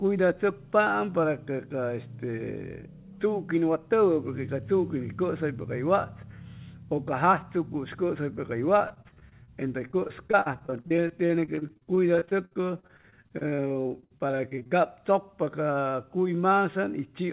cuydatsucpaam para que ca este tsuquin wa tugu porque ca tsuquin uy cusuypa cay wats u cay jajtsucus uy cusuypa cay wats entu u cus cajpa tiene que un cuydatsucu para que cab tsucpa ca cuy masan y